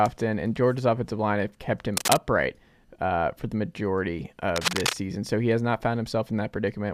often. And Georgia's offensive line have kept him upright. Uh, for the majority of this season. So he has not found himself in that predicament,